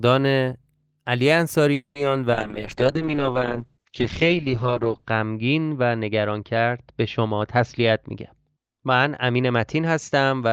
فقدان علی انصاریان و مرداد میناوند که خیلی ها رو غمگین و نگران کرد به شما تسلیت میگم. من امین متین هستم